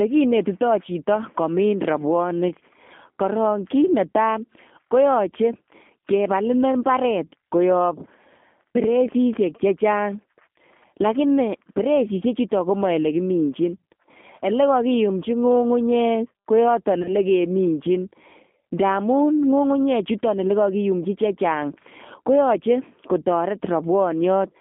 kinetitai chito komin rabwanik karok kiit netai koyache kebal imbaret koyang pereshishek chechang lakini pereshishek chutak komech ole kakiminchi ole kakiumchii ngungunyek koyotok ole keminchin ngaa ngungunyek chutak ole kakiumchi chenchang koyach kotaret rabwaniat